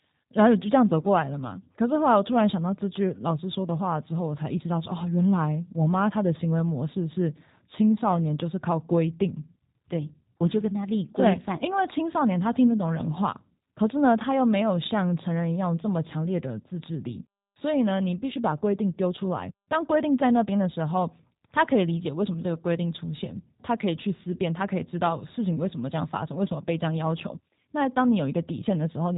然后就这样走过来了嘛。可是后来我突然想到这句老师说的话之后，我才意识到说哦，原来我妈她的行为模式是青少年就是靠规定。对我就跟他立规范，因为青少年他听得懂人话，可是呢他又没有像成人一样这么强烈的自制力，所以呢你必须把规定丢出来。当规定在那边的时候。他可以理解为什么这个规定出现，他可以去思辨，他可以知道事情为什么这样发生，为什么被这样要求。那当你有一个底线的时候，